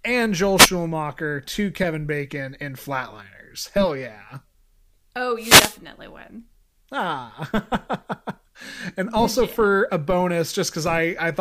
and Joel Schumacher to Kevin Bacon in Flatliners. Hell yeah. Oh, you definitely win. Ah. and also yeah. for a bonus, just because I I